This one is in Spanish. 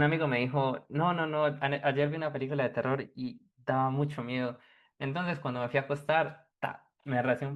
amigo me dijo, no, no, no, a- ayer vi una película de terror y daba mucho miedo. Entonces, cuando me fui a acostar, ta, me recé un